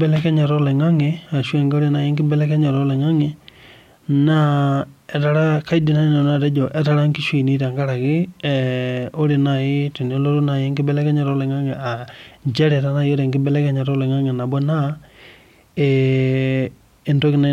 enkibelekenyata oloing'ang'ang'e naa kaidim nanu atejo etara ngushu ainei tenkaraki eeh ore nai tenelotu enkibelekenyata oloing'ang'ang'e aa nchere ore enkibelekenyata oloing'ang'ang'e nabo naa entoki nai